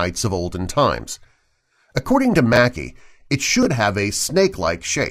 knights of olden times. According to Mackey, it should have a snake-like shape.